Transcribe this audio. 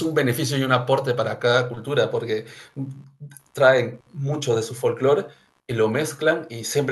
un beneficio y un aporte para cada cultura, porque traen mucho de su folclore y lo mezclan y siempre